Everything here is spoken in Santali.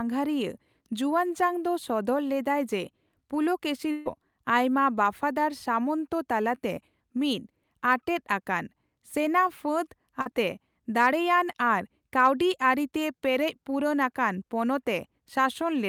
ᱫᱷᱚᱨᱚᱢᱥᱟᱜᱷᱟᱸᱨᱤᱭᱟᱹ ᱡᱩᱭᱟᱱᱡᱟᱝ ᱫᱚ ᱥᱚᱫᱚᱨ ᱞᱮᱫᱟᱭ ᱡᱮ ᱯᱩᱞᱚᱠᱮᱥᱤ ᱫᱚ ᱟᱭᱢᱟ ᱵᱟᱯᱷᱟᱫᱟᱨ ᱥᱟᱢᱚᱱᱛᱚ ᱛᱟᱞᱟᱛᱮ ᱢᱤᱫ ᱟᱴᱮᱫ ᱟᱠᱟᱱ, ᱥᱮᱱᱟᱼᱯᱷᱟᱹᱫᱽ ᱟᱛᱮ ᱫᱟᱲᱮᱭᱟᱱ ᱟᱨ ᱠᱟᱹᱣᱰᱤᱟᱹᱨᱤ ᱛᱮ ᱯᱮᱨᱮᱪᱼᱯᱩᱨᱩᱱ ᱟᱠᱟᱱ ᱯᱚᱱᱚᱛ ᱮ ᱥᱟᱥᱚᱱ